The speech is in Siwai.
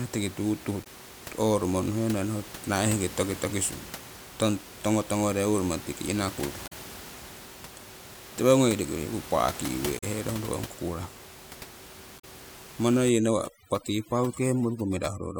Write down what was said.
tiki tuutuut orumo nuhenong hoi naiheki tokitokisumo tongotongo reurumo tiki inakuruh, tiwo ngoriku riku paaki we'herong rongkong kukuraku. Monoyii nawa' impah tii paaukemmo uruku mirahu roromo